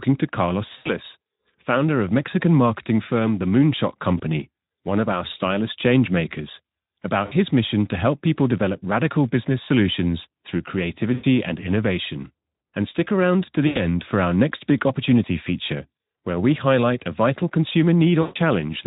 to Carlos Silis, founder of Mexican marketing firm The Moonshot Company, one of our Stylus changemakers, about his mission to help people develop radical business solutions through creativity and innovation. And stick around to the end for our next big opportunity feature, where we highlight a vital consumer need or challenge